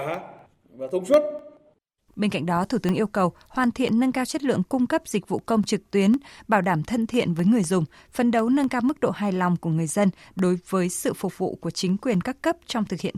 quả và thông suốt. Bên cạnh đó, Thủ tướng yêu cầu hoàn thiện nâng cao chất lượng cung cấp dịch vụ công trực tuyến, bảo đảm thân thiện với người dùng, phấn đấu nâng cao mức độ hài lòng của người dân đối với sự phục vụ của chính quyền các cấp trong thực hiện